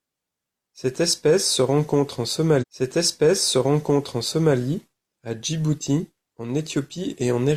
Cette espèce se rencontre en Somalie, à Djibouti, en Éthiopie et en